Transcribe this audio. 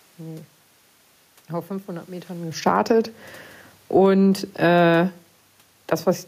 nee, auf 500 Metern gestartet und äh, das, was